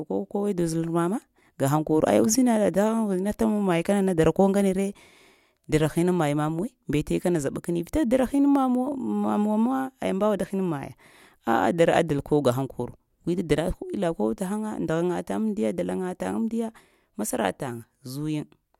kow-kow dozalər mama? Gahəŋ koro. Ayya uzinɗa təghŋ hinata mu aŋ may kana na dara kow ŋgane re dara hin aŋ may mamuwawi, mbete kana zəɓakəni, vita dara hin muwa man aŋ may muwa ayya mbawa da hin aŋ maya a'a dara adal kow gahəŋ koro gui da daɗa ɗila kow təhaŋa nda ghəya tən amədiya, dalaŋatay amədiya, masara təŋ amədiya, dalaŋatay amədiya, masara təŋ zuyiŋ